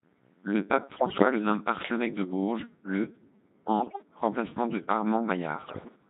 Le pape François le nomme archevêque de Bourges le en remplacement de Armand Maillard.